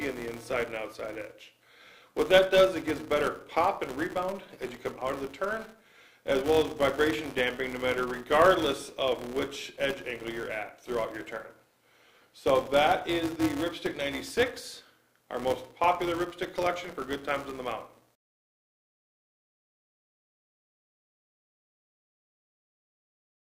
on the inside and outside edge. What that does, it gives better pop and rebound as you come out of the turn, as well as vibration damping no matter regardless of which edge angle you're at throughout your turn. So that is the Ripstick 96, our most popular Ripstick collection for good times on the mountain.